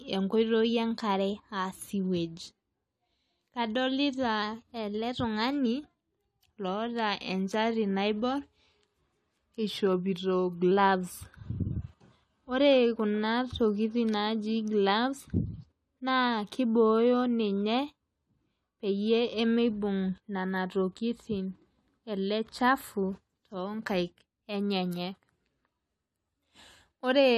enkoitoi enkare aa sewege. Kadolita ele tung'ani loota enchati naibor ishopiito gloves. Ore kun tokitin taji gloves naa kiboya ninye peyie mibung' nena tokitin ele chafu too nkaik enyenyek. Ore